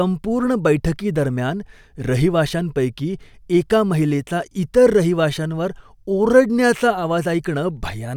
संपूर्ण बैठकीदरम्यान रहिवाशांपैकी एका महिलेचा इतर रहिवाशांवर ओरडण्याचा आवाज ऐकणं भयानक